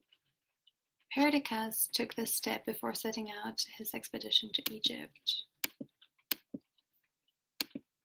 Perdiccas took this step before setting out on his expedition to Egypt.